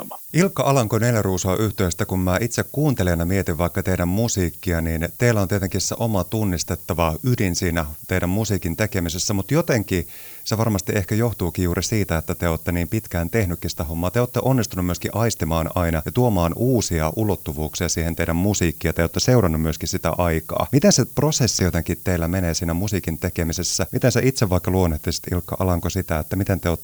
Ilkka Alanko Neljäruusoa yhteystä, kun mä itse kuuntelijana mietin vaikka teidän musiikkia, niin teillä on tietenkin se oma tunnistettava ydin siinä teidän musiikin tekemisessä, mutta jotenkin se varmasti ehkä johtuukin juuri siitä, että te olette niin pitkään tehnytkin sitä hommaa. Te olette onnistunut myöskin aistimaan aina ja tuomaan uusia ulottuvuuksia siihen teidän musiikkia, te olette seurannut myöskin sitä aikaa. Miten se prosessi jotenkin teillä menee siinä musiikin tekemisessä? Miten sä itse vaikka luonnehtisit Ilkka Alanko sitä, että miten te olette